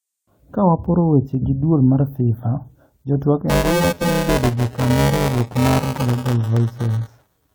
Kawaporo weche gi e duol mar FIFA ,jotwak embui wako ni bedo jakanyo riwruok mara Global voices .